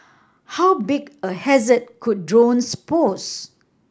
how big a hazard could drones pose